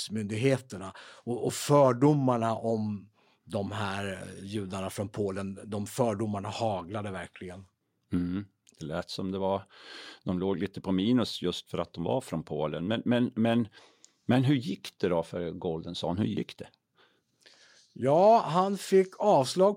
polismyndigheterna. Och, och fördomarna om de här judarna från Polen, de fördomarna haglade verkligen. Mm. Det lät som det var, de låg lite på minus just för att de var från Polen. Men, men, men, men hur gick det då för Goldenson? Hur gick det? Ja, han fick avslag